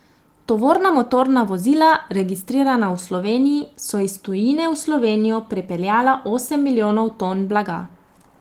Tovorna motorna vozila, registrirana v Sloveniji, so iz tujine v Slovenijo prepeljala osem milijonov ton blaga.